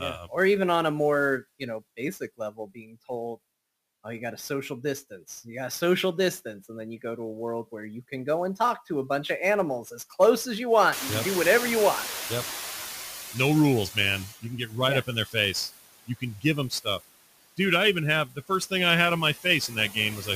Yeah. Uh, or even on a more, you know, basic level, being told, oh, you got to social distance, you got a social distance. And then you go to a world where you can go and talk to a bunch of animals as close as you want. You yep. can do whatever you want. Yep. No rules, man. You can get right yeah. up in their face. You can give them stuff. Dude, I even have the first thing I had on my face in that game was I